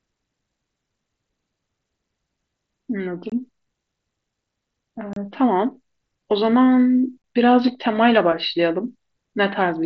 Anladım. Ee, tamam. O zaman birazcık temayla başlayalım. Ne tarz